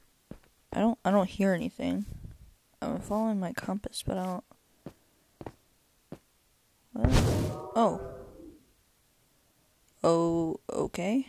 I don't, I don't hear anything. I'm following my compass, but I don't, what? Oh. Oh, okay.